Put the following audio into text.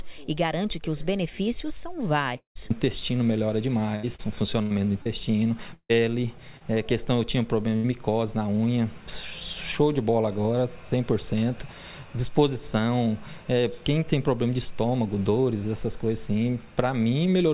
e garante que os benefícios benefícios são vários. O intestino melhora demais, o funcionamento do intestino, pele, é, questão eu tinha problema de micose na unha, show de bola agora, 100%. Disposição, é, quem tem problema de estômago, dores, essas coisas assim, para mim melhorou